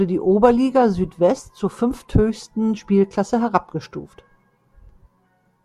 die Oberliga Südwest zur fünfthöchsten Spielklasse herabgestuft.